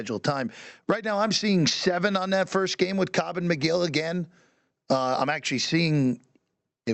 time. Right now, I'm seeing seven on that first game with Cobb and Megill again. Uh, I'm actually seeing if